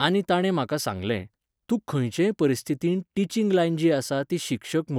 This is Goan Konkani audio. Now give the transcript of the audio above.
आनी तांणे म्हाका सांगलें, तूं खंयचेय परिस्थितींत टिचींग लायन जी आसा ती शिक्षक